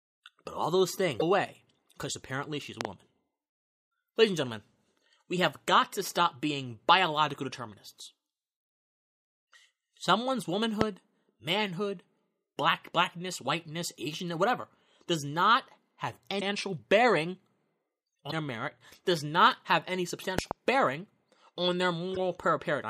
But all those things away because apparently she's a woman. Ladies and gentlemen, we have got to stop being biological determinists. Someone's womanhood, manhood, black, blackness, whiteness, Asian, whatever, does not have substantial bearing their merit, does not have any substantial bearing on their moral paradigm,